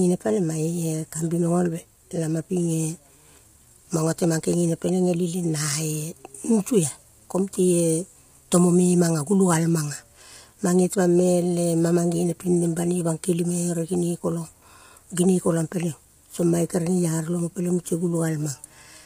ne peleng mange kam bino golve lama ping eh. Mango temang kegene peleng el ileng na eh nutu ah, ko mute eh. Tomo me mang ah. gulo gal mang ah. Mange el ema. Mang gene ping neng banoi bang kele me ere gene kolong, gene kolong peleng. Song mange kere geiaro lemo peleng mute gulogal mang